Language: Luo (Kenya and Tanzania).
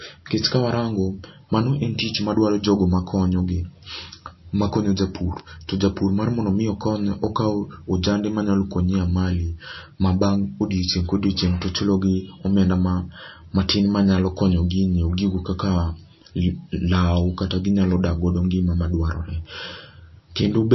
Nikech ka warango, mano en tich ma dwaro jogo makonyogi, makonyo japur, to japur mar mondo omi okony, okawo ojande manyalo konye e amali, ma bang' odiochieng' ka odiochieng' to ochulo gi omenda ma, matin manyalo konyogi e nyiewo gigo kaka law, kata ginyalo dakgo ngima madwarore. Kendo ber